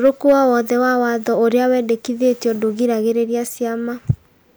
o wothe wa watho ũrĩa wendekithĩtio ndũgiragĩrĩria ciama ,